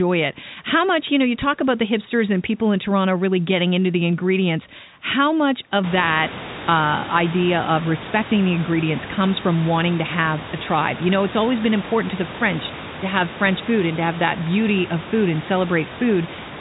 it. How much, you know, you talk about the hipsters and people in Toronto really getting into the ingredients. How much of that uh, idea of respecting the ingredients comes from wanting to have a tribe. You know, it's always been important to the French to have French food and to have that beauty of food and celebrate food.